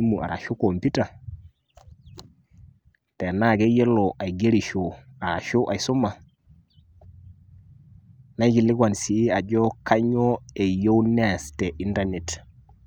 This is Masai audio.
arashu komputa, tenaake eyiolo aigerisho arashu aisuma, naikilikuan sii ajo kanyoo eyeu nees te intanet.